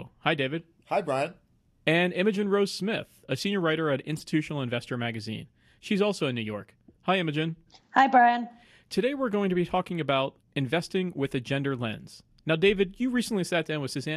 Hi, David. Hi, Brian. And Imogen Rose Smith, a senior writer at Institutional Investor magazine. She's also in New York. Hi, Imogen. Hi, Brian. Today we're going to be talking about investing with a gender lens. Now, David, you recently sat down with Suzanne